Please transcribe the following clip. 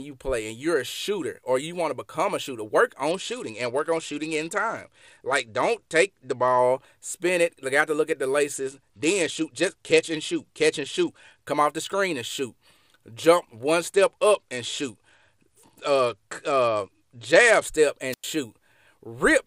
you play and you're a shooter or you want to become a shooter, work on shooting and work on shooting in time. Like don't take the ball, spin it, Look out to look at the laces, then shoot. Just catch and shoot, catch and shoot. Come off the screen and shoot. Jump one step up and shoot. Uh, uh, jab step and shoot. Rip